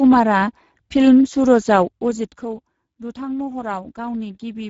कुमारा film सूरजआव अजितखौ दुथां महराव गावनि गिबि